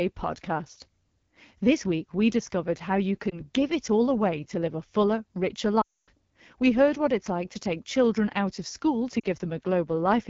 podcast. This week we discovered how you can give it all away to live a fuller, richer life. We heard what it's like to take children out of school to give them a global life